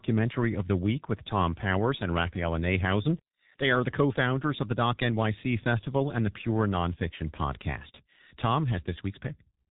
documentary of the week with Thom Powers and Raphaela Neihausen. They are the co founders of the Doc NYC Festival and the Pure Nonfiction Podcast. Thom has this week's pick